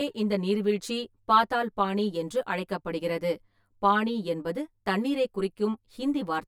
இந்த நீர்வீழ்ச்சி பாதால்-பானி என்று அழைக்கப்படுகிறது, பானி என்பது தண்ணீரைக் குறிக்கும் ஹிந்தி